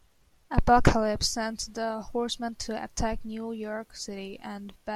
Apocalypse sent the Horsemen to attack New York City, and